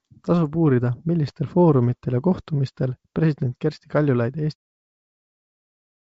Tasub uurida, millistel foorumitel ja kohtumistel president Kersti Kaljulaid Eesti riigi mainet kujundab.